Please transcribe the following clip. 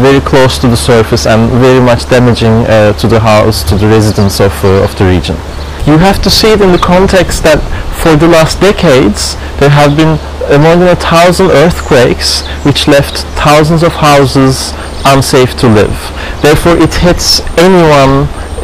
very close to the surface and very much damaging uh, to the house, to the residents of, uh, of the region. You have to see it in the context that for the last decades there have been uh, more than a thousand earthquakes which left thousands of houses unsafe to live. Therefore, it hits anyone